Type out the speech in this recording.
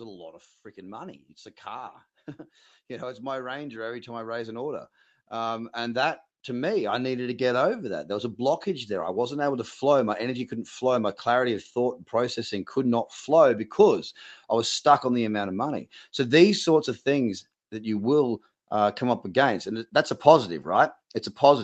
a lot of freaking money. It's a car. you know, it's my Ranger every time I raise an order. Um, and that to me, I needed to get over that. There was a blockage there. I wasn't able to flow. My energy couldn't flow. My clarity of thought and processing could not flow because I was stuck on the amount of money. So these sorts of things that you will uh, come up against. And that's a positive, right? It's a positive.